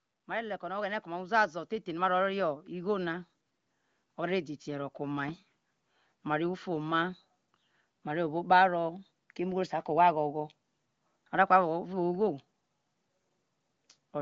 ma re le re oghene ko mai uzuazo uzuazo the the maro rio igho na ore diti he ro ko o mai mare ufuoma mare wo obokparo keme ugho ore sai ko owho aghogho oware no o to wo vu ugho